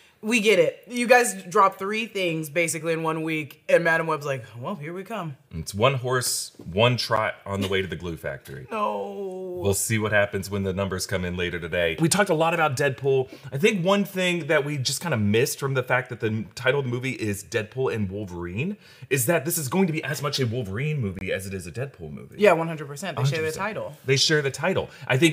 we get it. You guys drop three things basically in one week, and Madam Web's like, well, here we come. It's one horse, one trot on the way to the glue factory. no. We'll see what happens when the numbers come in later today. We talked a lot about Deadpool. I think one thing that we just kind of missed from the fact that the title of the movie is Deadpool and Wolverine is that this is going to be as much a Wolverine movie as it is a Deadpool movie. Yeah, 100%. They 100%. share the title. They share the title. I think